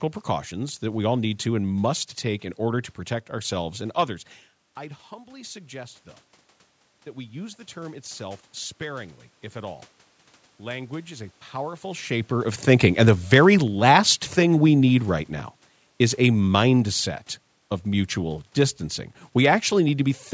precautions that we all need to and must take in order to protect ourselves and others. I'd humbly suggest, though, that we use the term itself sparingly, if at all. Language is a powerful shaper of thinking, and the very last thing we need right now is a mindset of mutual distancing. We actually need to be